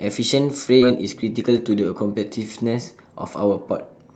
efficient freight movement is critical to the competitiveness of our port